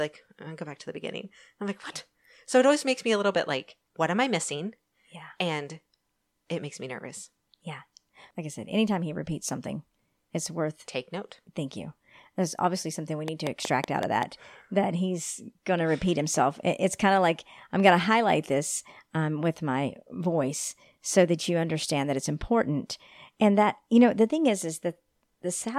like, uh, "Go back to the beginning." I'm like, "What?" So it always makes me a little bit like what am I missing? Yeah. And it makes me nervous. Yeah. Like I said, anytime he repeats something, it's worth take note. Thank you. There's obviously something we need to extract out of that, that he's going to repeat himself. It's kind of like I'm going to highlight this um, with my voice so that you understand that it's important. And that, you know, the thing is, is that the Sabbath